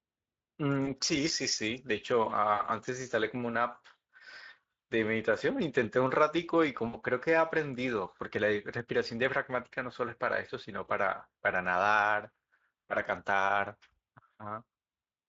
Mm, sí, sí, sí. De hecho, a- antes instalé como una app de meditación, intenté un ratico y como creo que he aprendido, porque la respiración diafragmática no solo es para esto, sino para, para nadar, para cantar, ajá,